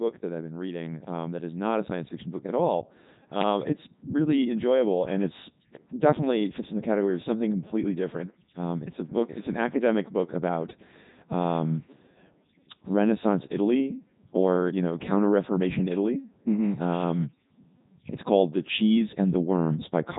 book that I've been reading um, that is not a science fiction book at all. Um, it's really enjoyable and it's definitely fits in the category of something completely different. Um, it's a book. Nice. It's an academic book about um, Renaissance Italy or you know Counter Reformation Italy. Mm-hmm. Um, it's called "The Cheese and the Worms" by